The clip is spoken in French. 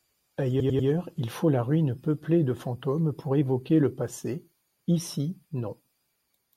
Ailleurs, il faut la ruine peuplée de fantômes pour évoquer le passé ; ici, non.